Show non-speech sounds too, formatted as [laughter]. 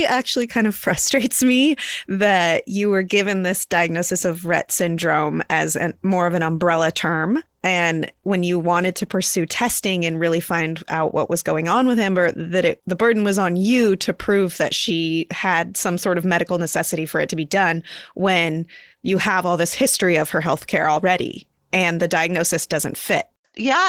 actually kind of [laughs] frustrates me that you were given this diagnosis of Rett syndrome as an, more of an umbrella term. And when you wanted to pursue testing and really find out what was going on with Amber, that it, the burden was on you to prove that she had some sort of medical necessity for it to be done when you have all this history of her health care already and the diagnosis doesn't fit. Yeah,